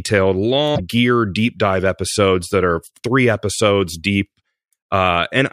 detailed, long gear deep dive episodes that are three episodes deep, uh, and